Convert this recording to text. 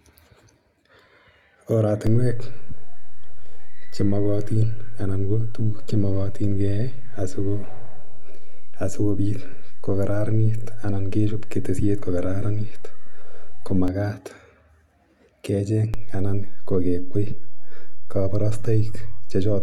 Oratunwek che makatin anan ko tuguk che makatin keyae asikopot kokararanit anan kechop keteshet ko kararanit ko makat ke cheng' anan ko kekwei kaparastaik che chotok